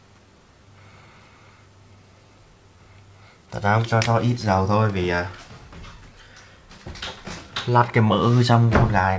thật ra ông cho cho ít dầu thôi vì à, lát cái mỡ trong con gà này